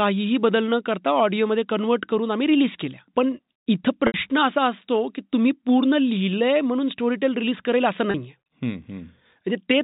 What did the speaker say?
काहीही बदल न करता ऑडिओमध्ये कन्वर्ट करून आम्ही रिलीज केल्या पण इथं प्रश्न असा असतो की तुम्ही पूर्ण लिहिलंय म्हणून स्टोरीटेल रिलीज करेल असं नाही आहे म्हणजे ते